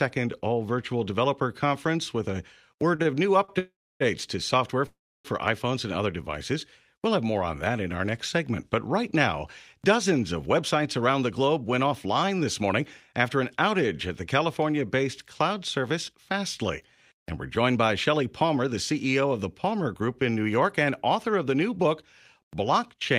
second all virtual developer conference with a word of new updates to software for iPhones and other devices. We'll have more on that in our next segment. But right now, dozens of websites around the globe went offline this morning after an outage at the California based cloud service Fastly. And we're joined by Shelley Palmer, the CEO of the Palmer Group in New York and author of the new book, Blockchain,